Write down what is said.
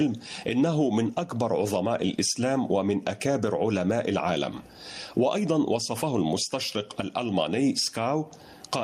إنه من أكبر عظماء الإسلام ومن أكابر علماء العالم وأيضا وصفه المستشرق الألماني سكاو